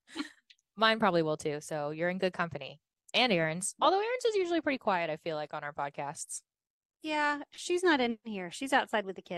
Mine probably will too. So you're in good company. And Aaron's, although Aaron's is usually pretty quiet, I feel like on our podcasts. Yeah, she's not in here. She's outside with the kids